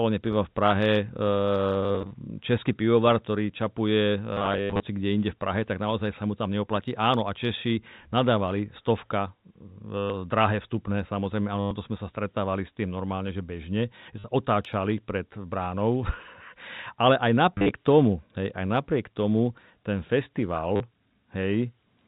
salóne piva v Prahe e, český pivovar, ktorý čapuje aj hoci kde inde v Prahe, tak naozaj sa mu tam neoplatí. Áno, a Češi nadávali stovka e, drahé vstupné, samozrejme, áno, toto sme sa stretávali s tým normálne, že bežne, že sa otáčali pred bránou, ale aj napriek tomu, hej, aj napriek tomu ten festival, hej,